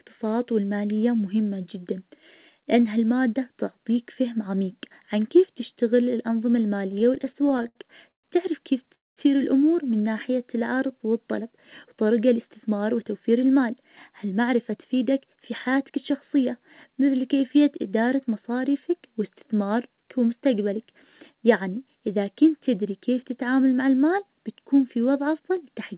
الإقتصاد والمالية مهمة جداً, لأنها هالمادة تعطيك فهم عميج, عن كيف تشتغل الأنظمة المالية والاسواج تعرف كيف تصير الأمور من ناحية العرض والطلب, وطرج الإستثمار وتوفير المال, معرفة تفيدك في حياتك الشخصية, مثل كيفية إدارة مصاريفك, واستثمارك ومستقبلك, يعني إذا كنت تدري كيف تتعامل مع المال, بتكون في وضع أفضل لتحقيق